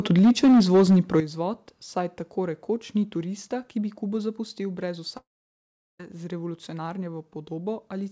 kot odličen izvozni proizvod, saj tako rekoč ni turista, ki bi Kubo zapustil brez vsaj z revolucionarjevo podobo ali